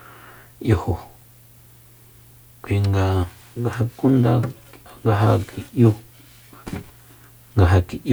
'yuju kuinga nga ja kunda nga ja ki'yu nga ja ki'yu